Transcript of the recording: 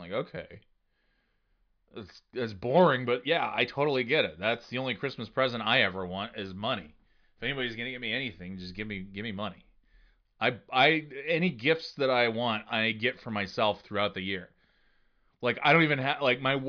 like okay it's, it's boring but yeah i totally get it that's the only christmas present i ever want is money if anybody's gonna give me anything just give me give me money i i any gifts that i want i get for myself throughout the year like i don't even have like my